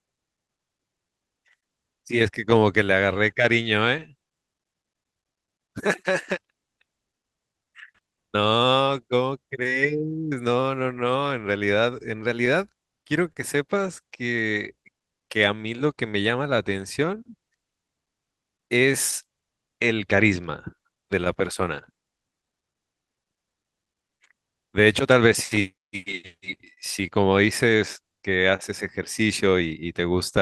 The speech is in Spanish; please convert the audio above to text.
Sí, es que como que le agarré cariño, ¿eh? No, ¿cómo crees? No, no, no. En realidad, en realidad. Quiero que sepas que que a mí lo que me llama la atención es el carisma de la persona. De hecho, tal vez si, si como dices que haces ejercicio y, y te gusta